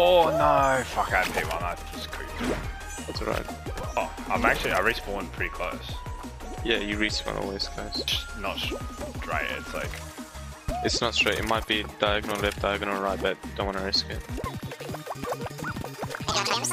Oh no, fuck, I had P1, I just creeped. That's alright. Oh, I'm actually, I respawned pretty close. Yeah, you respawn always close. Not straight, it's like... It's not straight, it might be diagonal left, diagonal right, but don't want to risk it. Maybe I'll try push